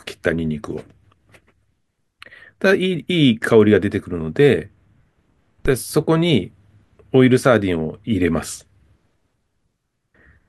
切ったニンニクを。ただいい、いい香りが出てくるので、で、そこに、オイルサーディンを入れます。